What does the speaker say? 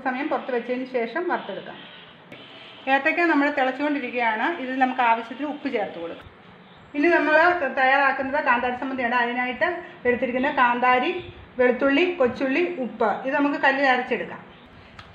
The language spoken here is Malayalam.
സമയം പുറത്ത് വെച്ചതിന് ശേഷം വറുത്തെടുക്കാം ഏത്തക്ക നമ്മൾ തിളച്ചുകൊണ്ടിരിക്കുകയാണ് ഇതിൽ നമുക്ക് ആവശ്യത്തിന് ഉപ്പ് ചേർത്ത് കൊടുക്കാം ഇനി നമ്മൾ തയ്യാറാക്കുന്നത് കാന്താരി സംബന്ധിയാണ് അതിനായിട്ട് എടുത്തിരിക്കുന്ന കാന്താരി വെളുത്തുള്ളി കൊച്ചുള്ളി ഉപ്പ് ഇത് നമുക്ക് കല്ലിൽ അരച്ചെടുക്കാം